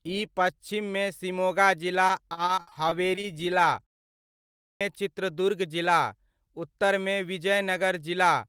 ई पच्छिममे शिमोगा जिला आ हावेरी जिला, चित्रदुर्ग जिला, उत्तरमे विजयनगर जिला